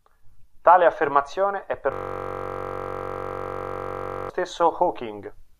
Tale affermazione è però stesso Hawking.